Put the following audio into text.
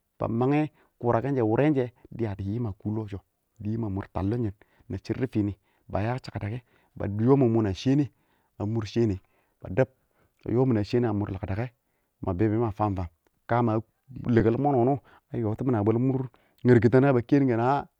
ba mangɛ kʊrakɛn shɛ, wʊrɛnshɛ dɪya dɪ yim a kʊ lɔ shɔ dɪ yɪm a mʊr tallʊn shɪn na shɛr dʊ fini ba ya shakdakɛ ba yɔ min mɔn a shɛnɛ, a mʊr shɛnɛ, ba dɛb ba yɔ a mʊr lakdakɛ ma bɛ, bɛ ma fam fam, kama a lɛgʊr mɔɔn wʊnɪ wɔ a yɔti min a bwɛ mʊr ngɛrkɪtɛn a, ba kɛnkɛn